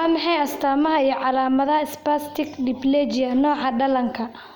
Waa maxay astamaha iyo calaamadaha Spastic diplegia nooca dhallaanka?